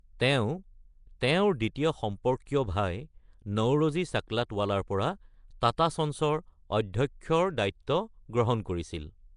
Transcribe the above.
তেওঁ তেওঁৰ দ্বিতীয় সম্পৰ্কীয় ভাই নওৰোজী চাকলাটৱালাৰ পৰা টাটা চন্সৰ অধ্যক্ষৰ দায়িত্ব গ্ৰহণ কৰিছিল।